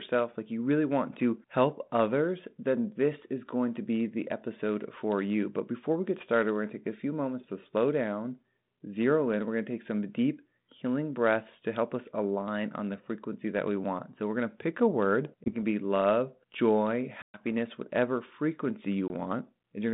yourself. Like you really want to help others, then this is going to be the episode for you. But before we get started, we're going to take a few moments to slow down, zero in. We're going to take some deep, healing breaths to help us align on the frequency that we want. So we're going to pick a word. can be love, joy, happiness, whatever frequency you want. And you're